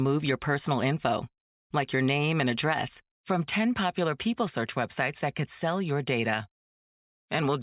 remove your personal info, like your name and address, from 10 popular people search websites that could sell your data. And we'll